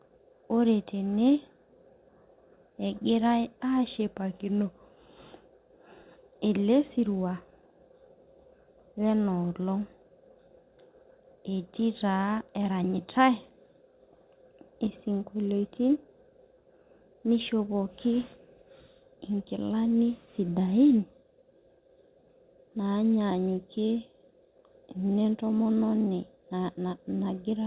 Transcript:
Ore tene egirae ashipakino ele sirua lenoolong etii taa eranyitae isikoliotin, nishopoki inkilani sidain naanyanyukie inetomononi nagirae